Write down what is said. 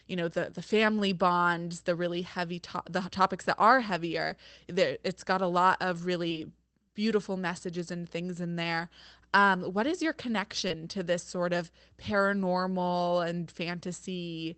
you know the the family bonds the really heavy to- the topics that are heavier there it's got a lot of really beautiful messages and things in there. Um, what is your connection to this sort of paranormal and fantasy